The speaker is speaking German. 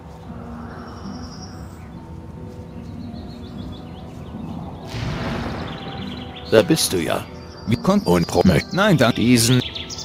Da bist du ja. Wie kommt und Promek? Nein, dann diesen.